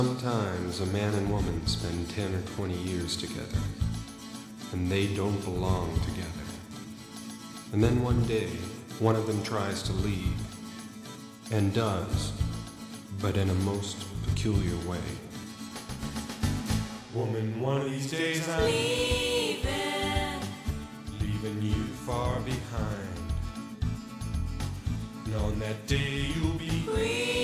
Sometimes a man and woman spend 10 or 20 years together, and they don't belong together. And then one day, one of them tries to leave, and does, but in a most peculiar way. Woman, one of these days I'm leaving, leaving you far behind. And on that day you'll be free.